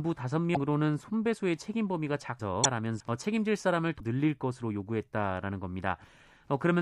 5 명으로는 손배소의 책임 범위가 작다라면서 어, 책임질 사람을 늘릴 것으로 요구했다라는 겁니다. 어,